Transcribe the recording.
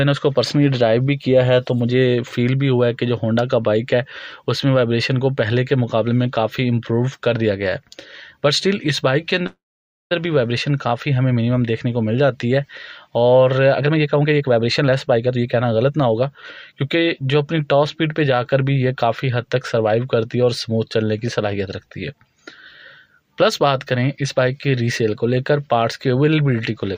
मैंने उसको personally drive भी किया है तो मुझे फील भी हुआ है कि जो होंडा का बाइक है उसमें वाइब्रेशन को पहले के मुकाबले में काफ़ी इम्प्रूव कर दिया गया है बट स्टिल इस बाइक के अंदर भी वाइब्रेशन काफ़ी हमें मिनिमम देखने को मिल जाती है और अगर मैं ये कहूँ कि एक वाइब्रेशन लेस बाइक है तो ये कहना गलत ना होगा क्योंकि जो अपनी टॉप स्पीड पे जाकर भी ये काफ़ी हद तक सर्वाइव करती है और स्मूथ चलने की सलाहियत रखती है प्लस बात करें इस बाइक के रीसेल को लेकर पार्ट्स की अवेलेबिलिटी को